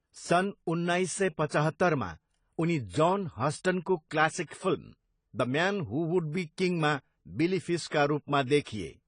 सन् उन्नाइस सय पचहत्तरमा, उनी जोन हस्टनको classic film, the man who would be किङमा बिली फिसका रूपमा देखिए।